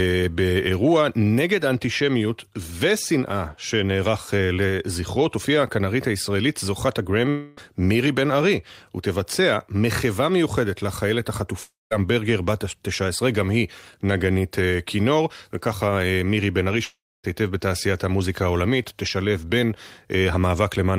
באירוע נגד אנטישמיות ושנאה שנערך לזכרו, תופיע הכנרית הישראלית זוכת הגרמי מירי בן ארי, ותבצע מחווה מיוחדת לחיילת החטופה אגם ברגר, בת ה 19, גם היא נגנית כינור, וככה מירי בן ארי היטב בתעשיית המוזיקה העולמית, תשלב בין אה, המאבק למען